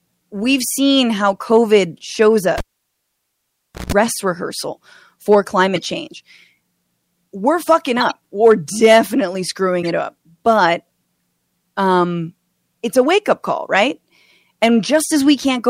we've seen how COVID shows us, dress rehearsal for climate change. We're fucking up. We're definitely screwing it up. But um, it's a wake up call, right? And just as we can't go